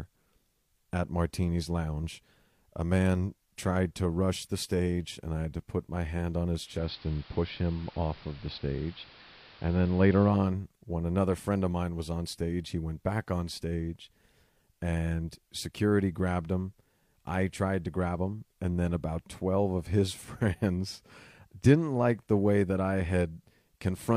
at Martini's Lounge, a man tried to rush the stage and I had to put my hand on his chest and push him off of the stage. And then later on, when another friend of mine was on stage, he went back on stage and security grabbed him I tried to grab him, and then about 12 of his friends didn't like the way that I had confronted